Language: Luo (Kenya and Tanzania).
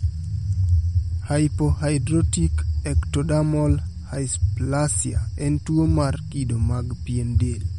Hypohidrotic ectodermal dysplasia en tuo mar kido mag pien del.